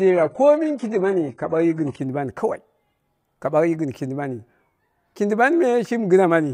da komin kindi mani ka bag hyi gɨn kindi mami, kindi mani me shimi gɨna mani